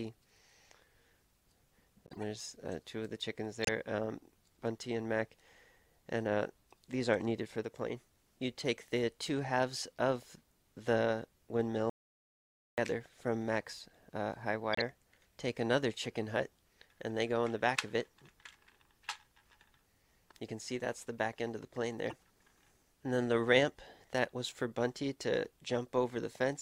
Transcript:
and there's uh, two of the chickens there, um, Bunty and Mac, and uh, these aren't needed for the plane. You take the two halves of the windmill together from Mac's uh, high wire. Take another chicken hut, and they go on the back of it. You can see that's the back end of the plane there. And then the ramp that was for Bunty to jump over the fence,